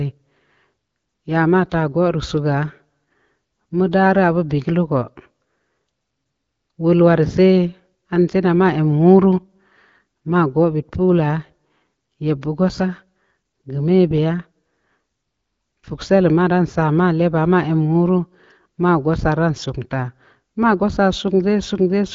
ya mata goro suga mudara wu bə gal ləuku wuluwaro sa'ay antinama an wuro ma gobə pu lə ya bugu sa'a geu mə bəya fucsəy lu maran ba ma lə ba ma um wuru ma gob saran sunnta ma goo sa sungi-sungi-sungi-sungil,